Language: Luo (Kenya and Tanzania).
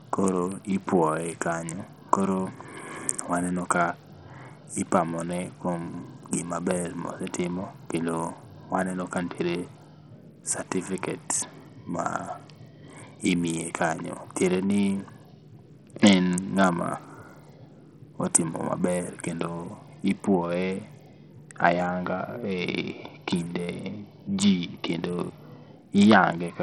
koro ipuoye kanyo, koro waneno ka ipamone kuom gima ber motimo. Kendo waneo ka nitire certificate ma imiye kanyo, tiende ni en ngama otimo maber kendo ipuoye ayanga e kinde jii kendo iyange